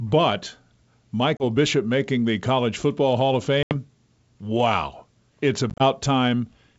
But Michael Bishop making the College Football Hall of Fame, wow. It's about time.